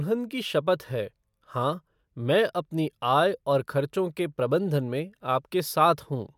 की शपथ है, हाँ, मैं अपनी आय और खर्चों के प्रबंधन में आपके साथ हूँ।